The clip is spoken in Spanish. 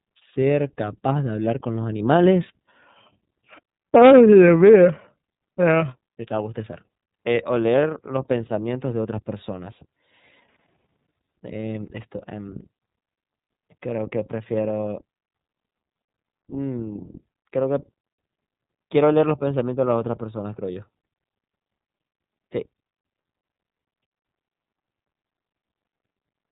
Ser capaz de hablar con los animales. Ay, Dios mío. Ah, Estaba a bostezar. Eh, o leer los pensamientos de otras personas. Em, esto, em, creo que prefiero... mm, creo que Quiero leer los pensamientos de las otras personas, creo yo. Sí.